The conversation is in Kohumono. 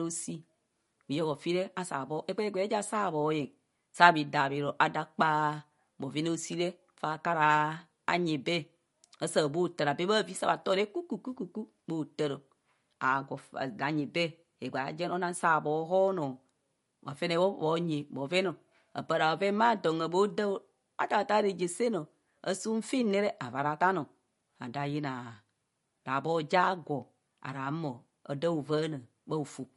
aoshi bhihor saa bho egbee hegbee ja sro bho yeng. saa bhi daa bhi ro naa kpaabhovenaoshi refas kara nyi bee. asaa bho taaro abe bhare re kuku ku bho taaro, agwo aavaa nyi bee. egbee aajen anaa saa bho hoonoo bha fene bho nyi bhuvene aparaabhoven bha abho das o taa taa reje saan asuum phine ara tasno adaa yina rabbcer ja agwo ara humo adaa vaana bhs hofo